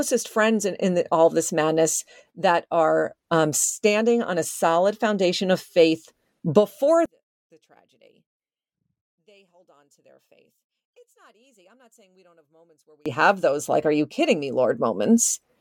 closest friends in, in the, all this madness that are um, standing on a solid foundation of faith before the, the tragedy, they held on to their faith. It's not easy. I'm not saying we don't have moments where we have those, like, are you kidding me, Lord moments.